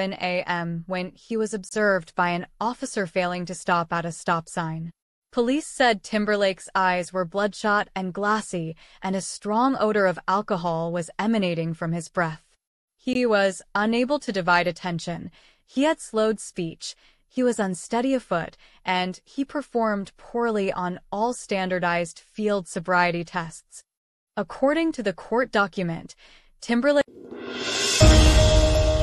a.m. when he was observed by an officer failing to stop at a stop sign. Police said Timberlake's eyes were bloodshot and glassy, and a strong odor of alcohol was emanating from his breath. He was unable to divide attention. He had slowed speech, he was unsteady afoot, and he performed poorly on all standardized field sobriety tests. According to the court document, Timberlake